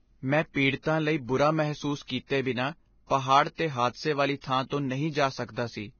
ਮੈਂ ਪੀੜਤਾਂ ਲਈ ਬੁਰਾ ਮਹਿਸੂਸ ਕੀਤੇ ਬਿਨਾਂ ਪਹਾੜ 'ਤੇ ਹਾਦਸੇ ਵਾਲੀ ਥਾਂ ਤੋਂ ਨਹੀਂ ਜਾ ਸਕਦਾ ਸੀ।